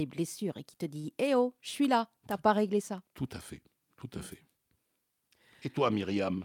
blessures et qui te dit "Eh oh, je suis là, t'as pas réglé ça." Tout à fait, tout à fait. Et toi, Myriam